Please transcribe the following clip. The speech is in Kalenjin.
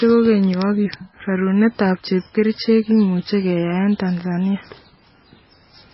kokeny yu ak yu:Rorunet tab chepkerichek kimuche keyaen Tanzania.